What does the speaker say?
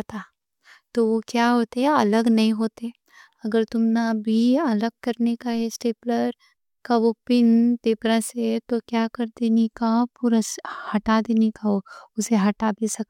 جاتا، تو وہ کیا ہوتے، یہ الگ نہیں ہوتے۔ اگر تم نا بھی الگ کرنے کا ہے، سٹیپلرہ کا وہ پن، پیپراں سے، تو کیا کر دینے کا، پورا ہٹا دینے کا، ہو، اسے ہٹا بھی